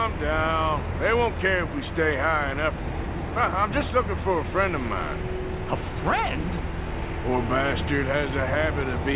down. They won't care if we stay high enough. Uh-huh, I'm just looking for a friend of mine. A friend? Poor bastard has a habit of